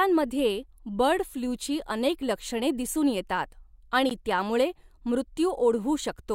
मांजरांमध्ये bird फ्लूची अनेक लक्षणे दिसून येतात आणि त्यामुळे मृत्यू ओढवू शकतो.